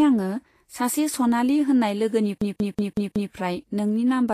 आङो सासे सनालि होननाय लोगोनिफ्राय नोंनि नाम्बारखौ